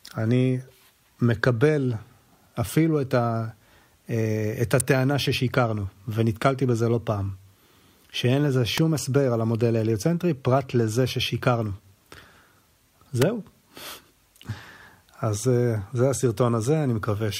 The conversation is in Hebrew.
אני מקבל אפילו את, ה, אה, את הטענה ששיקרנו, ונתקלתי בזה לא פעם, שאין לזה שום הסבר על המודל ההליוצנטרי פרט לזה ששיקרנו. זהו. אז אה, זה הסרטון הזה, אני מקווה